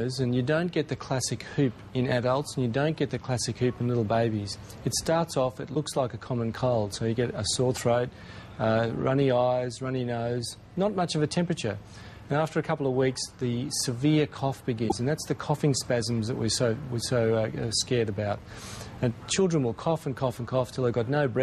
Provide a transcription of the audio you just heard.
and you don't get the classic whoop in adults, and you don't get the classic whoop in little babies. It starts off, it looks like a common cold, so you get a sore throat, uh, runny eyes, runny nose, not much of a temperature. And after a couple of weeks, the severe cough begins, and that's the coughing spasms that we're so, we're so uh, uh, scared about. And children will cough and cough and cough till they've got no